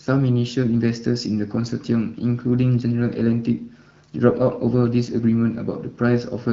some initial investors in the consortium including General Atlantic drop out over disagreement about the price offered